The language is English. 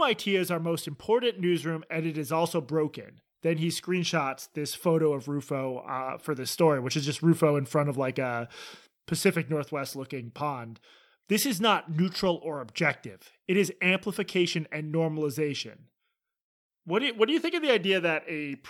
NYT is our most important newsroom, and it is also broken. Then he screenshots this photo of Rufo uh, for this story, which is just Rufo in front of like a Pacific Northwest looking pond. This is not neutral or objective. It is amplification and normalization. What do you, what do you think of the idea that a